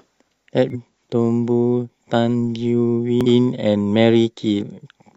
Thumboo Tan Leo Wee Hin and Mary king